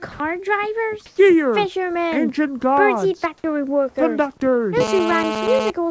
car drivers? Skiers! Fishermen! Engine gods! Birdseed factory workers! Conductors! Nursery rhymes, musicals,